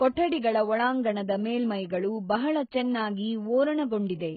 ಕೊಠಡಿಗಳ ಒಳಾಂಗಣದ ಮೇಲ್ಮೈಗಳು ಬಹಳ ಚೆನ್ನಾಗಿ ಓರಣಗೊಂಡಿದೆ.